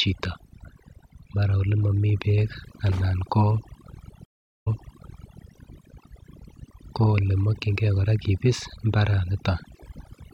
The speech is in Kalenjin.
chito mara ko olemii bee alan koo olemikingee Koraa kibis imbaraniton